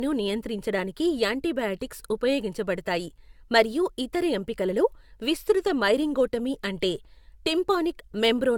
నియంత్రించడానికి యాంటీబయాటిక్స్ ఉపయోగించబడతాయి, మరియు ఇతర ఎంపికలలో విస్తృత మైరింగోటమీ అంటే టిమ్పానిక్ మెంబ్రేన్లో